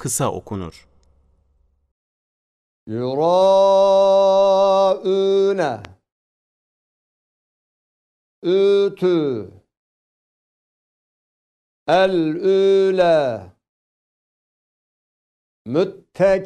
kısa okunur. Yurâûne ütü el üle